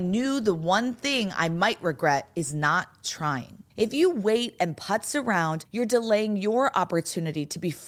knew the one thing I might regret is not trying. If you wait and putz around, you're delaying your opportunity to be